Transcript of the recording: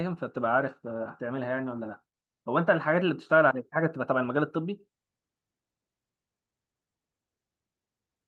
فبتبقى عارف آه، هتعملها يعني ولا لا هو انت الحاجات اللي بتشتغل عليها حاجه بتبقى تبع المجال الطبي